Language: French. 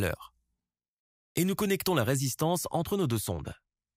valeur et nous connectons la résistance entre nos deux sondes.